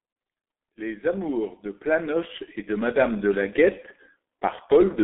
Les Amours de Planoche et de Madame de Laguette, par Paul de